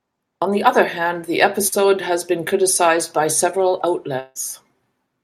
On the other hand, the episode has been criticized by several outlets.